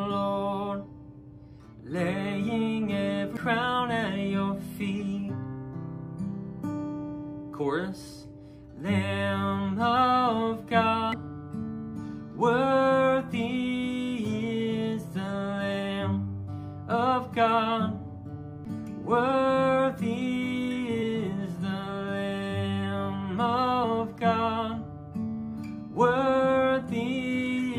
Lord, laying every crown at your feet. Chorus Lamb of God, word. gone. Worthy is the Lamb of God. Worthy